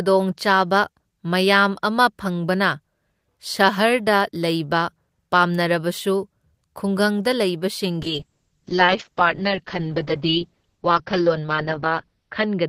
ꯈꯨꯗꯣꯡꯆꯥꯕ ꯃꯌꯥꯝ ꯑꯃ ꯐꯪꯕꯅ ꯁꯍꯔꯗ ꯂꯩꯕ ꯄꯥꯝꯅꯔꯕꯁꯨ ꯈꯨꯡꯒꯪꯗ ꯂꯩꯕꯁꯤꯡꯒꯤ ꯂꯥꯏꯐ ꯄꯥꯔꯠꯅꯔ ꯈꯟꯕꯗꯗꯤ ꯋꯥꯈꯜꯂꯣꯟ ꯃꯥꯟꯅꯕ ꯈꯟꯒꯗꯕꯅꯤ꯫